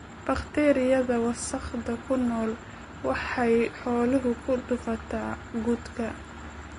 Bakteeriyada wasakhda ku nool waxay xoolaha ku dhufataa quudka.